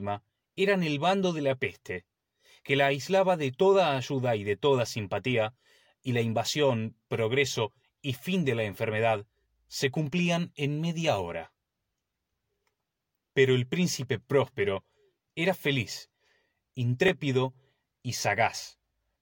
eran el bando de la peste, que la aislaba de toda ayuda y de toda simpatía, y la invasión, progreso y fin de la enfermedad se cumplían en media hora. Pero el príncipe próspero era feliz, intrépido y sagaz,